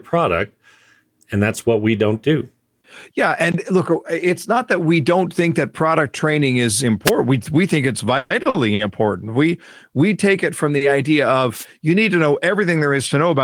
product. And that's what we don't do. Yeah, and look, it's not that we don't think that product training is important. We we think it's vitally important. We we take it from the idea of you need to know everything there is to know about